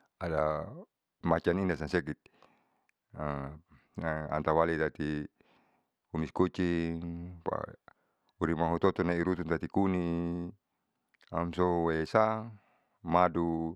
ada macam ninasaseketi antawalidati kumis kucing urimaimutotu nairuhi tati kuning amsou esa madu